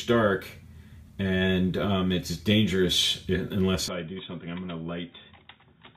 dark and um, it's dangerous unless I do something. I'm gonna light